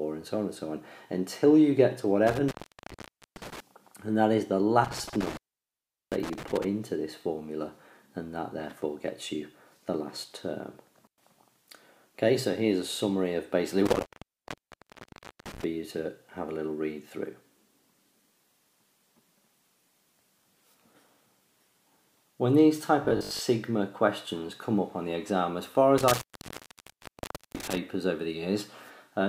and so on and so on until you get to whatever and that is the last into this formula and that therefore gets you the last term. Okay so here's a summary of basically you to have a little read through. when these type of sigma questions come up on the exam, as far as papers over the years, uh,